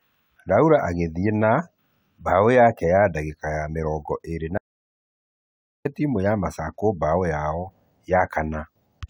Laura agĩthie na .....bao yake dagĩka ya mĩrongo ĩgĩrĩ timũ ya masaku bao yao ya kana.